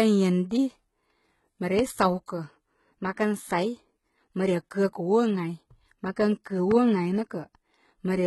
yendi, mə rey sawkə', məkən say mə re kəəkə' woo ən ai. Mə kə kəə woo ən aynə' kə'